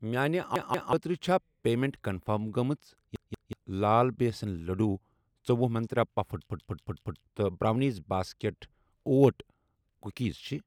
میانہِ آرڈر خٲطرٕ چھا پیمیٚنٹ کنفٔرم گٔمٕژ یتھ مَنٛز لال بیسَن لٔڈو ژوٚوُہ منٛترٛا پَفڈ توٚمُل تہٕ برٛاونیٖز باسکٮ۪ٹ اوٹ کُکیٖز چِھ؟